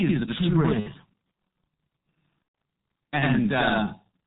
is the true bread. And uh,